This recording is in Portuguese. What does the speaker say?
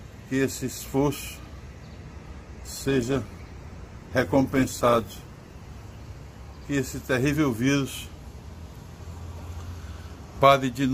que esse esforço seja recompensado, que esse terrível vírus pare de